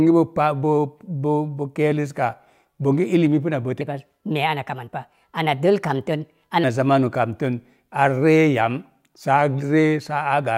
mee ana kaman pa. Ana dəl kamtən, ana zamanu kamtən, a ree yam saa ree se a